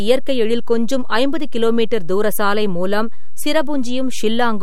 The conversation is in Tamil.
இயற்கை எழில் கொஞ்சும் ஐம்பது கிலோ மீட்டர் தூர சாலை மூலம் சிரபுஞ்சியும் ஷில்லாங்கும்